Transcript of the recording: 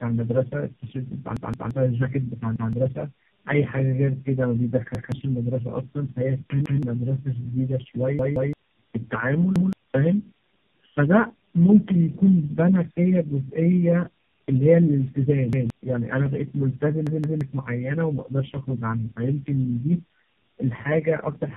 المدرسة التيشيرت بتاع المدرسة الجاكيت بتاع المدرسة أي حاجة غير كده ما بيدخلنيش المدرسة أصلا فهي كانت مدرسة شديدة شوية في التعامل فاهم فده ممكن يكون بنى فيا جزئية اللي هي الالتزام يعني أنا بقيت ملتزم بحاجات معينة وما أقدرش أخرج عنها فيمكن دي الحاجة أكتر